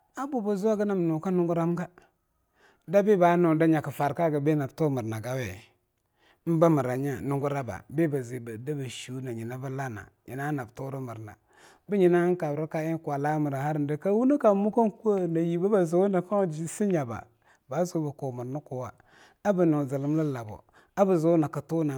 adobziu hagnabyo ka nunguramga da be ba nyo da nyakfarka hagdanab tumirnagawi, nbamranya nungrab be ba z ba shiune nyina blana nyi na danabturmirna bnyina eing kabrka eing kwalamira aharde kawune ka mukan kwe'a nakau ji snyaba naba ziu bbkumirnkuwa abnyo zlmllabo bziu nak tuna'a